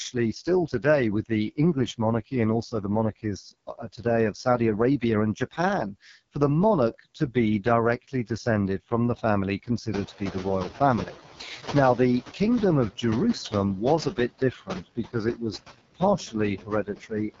actually still today with the English monarchy and also the monarchies uh, today of Saudi Arabia and Japan, for the monarch to be directly descended from the family considered to be the royal family. Now, the Kingdom of Jerusalem was a bit different because it was partially hereditary